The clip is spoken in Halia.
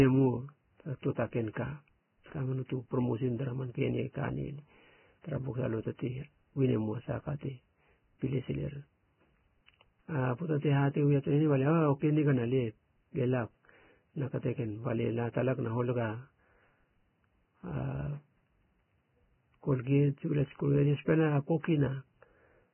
winemou ta töa ta ken ka, kamenu töa u promosin tara mankeni e kanei li, nonei tara poata alu e tatei winemou sahaka te pile sileren. Poata te hatei ui a tson eni okei lie, lie lag na kategen balie latalag na holiga u kolget ats huol ats kolget lie i spen a pokina